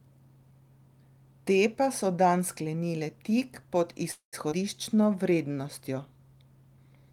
Te pa so dan sklenile tik pod izhodiščno vrednostjo.